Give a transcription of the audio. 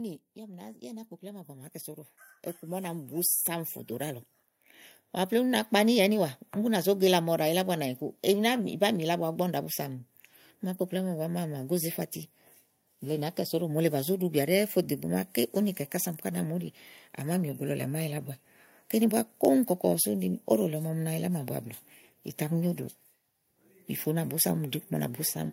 yá ì náavkpòkplikpli ámàbua à màákɛ̀ so óɖò ɔku maa ú na bù saówò foɖálɔ màawu plém ú nàa kpa níìyà ínìwà, bùnà zó go ila màa ɔɖàa yila ábua nanyi ku ìná, ì bà mì yila ábua ígbɔ ú ɖàá búsam? à màá kpòkpli ámàbua à màgó zè ífati mò ole bàá kɛ̀ so óɖò, mòle bà zò ɖu bìà ɖɛ́ɛ́ fò do ìgbè màa úni kɛ̀ kása ɔm ká nàáa mù úɖì àmáo mì ògo lɔ lèe à màa yila álɔua kìni búa koŋ kɔ̀ɔkɔ sú úniɖi ni óɖò lèe ɔm a ma mi yila ámàbua blù ì tà mi nyo ùɖù, Ìfù nàa bùsami, ù ɖi iku màa na bùsami